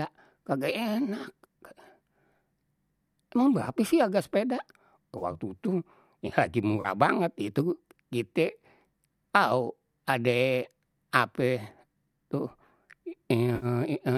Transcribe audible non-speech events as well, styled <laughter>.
kagak enak, emang berape sih harga sepeda waktu tu lagi murah banget itu kite au ade ape tuh <hesitation>